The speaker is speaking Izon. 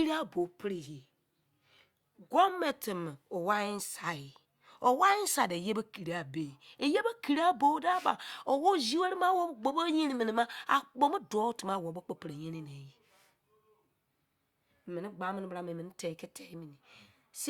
kiri a bọ erẹyẹ government mẹ wọ answer e ọ wo answer dẹ iyẹ bọ kiri a bọ ẹ iyẹ bọ kiri a bọ dẹ ba o woziwẹrẹ mi o wogbo yerin mẹnẹ me akpo mẹ dọu timi awọbọ kpo timi yerinẹyẹ. Emẹnẹ gba mẹnẹ bra emene tekẹ tẹ meneyẹ